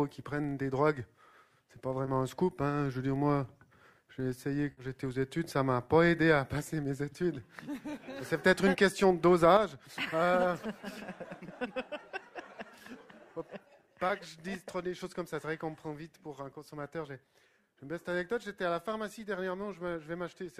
qui prennent des drogues, c'est pas vraiment un scoop. Hein. Je veux dire, moi, j'ai essayé quand j'étais aux études, ça m'a pas aidé à passer mes études. c'est peut-être une question de dosage. Euh, pas que je dise trop des choses comme ça. C'est vrai qu'on me prend vite pour un consommateur. J'ai une eh best anecdote, j'étais à la pharmacie dernièrement, je, vais m'acheter, c'est vrai, hein,